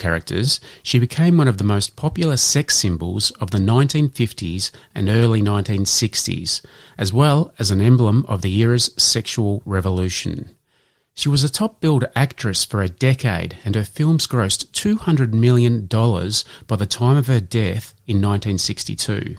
characters, she became one of the most popular sex symbols of the 1950s and early 1960s, as well as an emblem of the era's sexual revolution. She was a top billed actress for a decade, and her films grossed $200 million by the time of her death in 1962.